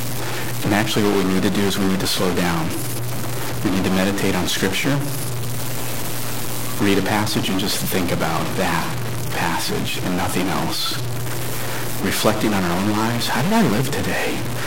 And actually what we need to do is we need to slow down. We need to meditate on scripture. Read a passage and just think about that passage and nothing else reflecting on our own lives. How did I live today?